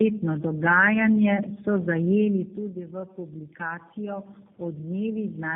dogajanje so zajeli tudi v publikacijo Odmevi z